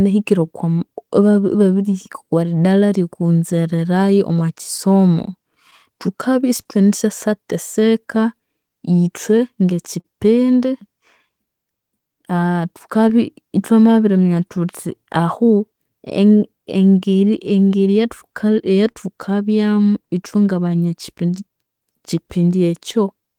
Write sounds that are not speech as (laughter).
ibanahikire okwama iba- ibabirihika okwaridara eryerighunzererayu omwakyisomo. Thukabya isithwendithasateseka, ithwe ngekyipindi (hesitation) thuka thukabya ithwamabiriminya thuthi ahu engeri eyathu eyathukabyamu ithwe ngabanyakyipi kyipindi ekyo,